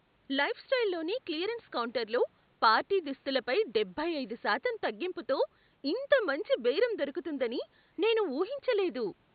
లైఫ్స్టైల్లోని clearance కౌంటర్లో party దుస్తులపై డెబ్బై ఐదు శాతం తగ్గింపుతో ఇంత మంచి బేరం దొరుకుతుందని నేను ఊహించలేదు.